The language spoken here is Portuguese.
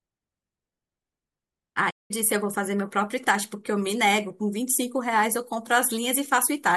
Aí disse, eu vou fazer meu próprio Itachi, porque eu me nego. Com 25 reais eu compro as linhas e faço o Itachi.